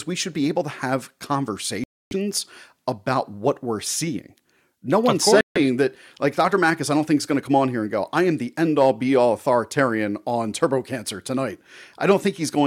we should be able to have conversations about what we're seeing. No one's saying that, like Dr. Makis. I don't think is going to come on here and go, I am the end all be all authoritarian on turbo cancer tonight. I don't think he's going